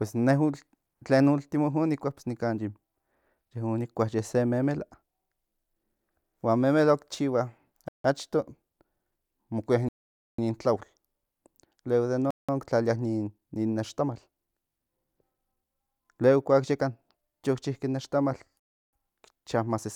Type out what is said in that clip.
Pues in ne tlen último o nikua pues in nikan ye se memela huan memela ki chihua achto mo kuia in tlaol luego den non mo tlalilia ni nextamal luego kuak yo ki chile ni nextamal cha ma